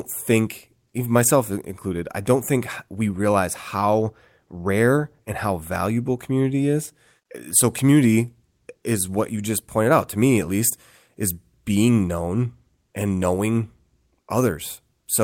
think, even myself included, I don't think we realize how rare and how valuable community is. So community is what you just pointed out to me, at least, is being known and knowing others so